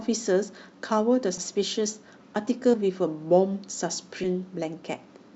officers covered the suspicious article with A bomb suppression blanket